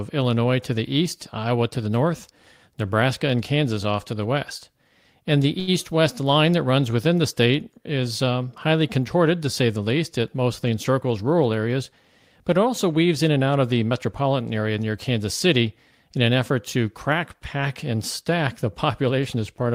of Illinois to the east, Iowa to the north, Nebraska and Kansas off to the west. And the east west line that runs within the state is um, highly contorted, to say the least. It mostly encircles rural areas, but it also weaves in and out of the metropolitan area near Kansas City in an effort to crack, pack, and stack the population as part